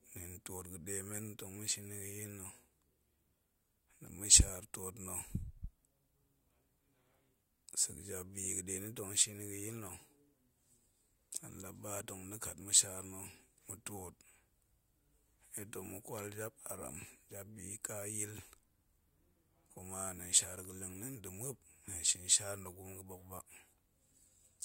nɗaan twoot ga̱ɗen men tong mashin yi ga̱yil nna̱ nda̱ mashaar twoot na, kek jabbi ga̱ɗe na̱ tong shina yi gayil nna̱ hen la ba tong da̱ kat ma̱shaar na̱, ma̱twoot ɗo tong makwal jap aram jabbi yi kayil, kuma nɗaan bhaar ga̱leng na̱ nda̱ muop, hen shin shaar nda̱ gurum ga̱ɗok ba,